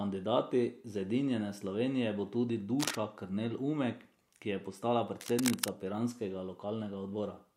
kandidati Zedinjene Slovenije bo tudi Duša Krnel Umek, ki je postala predsednica piranskega lokalnega odbora.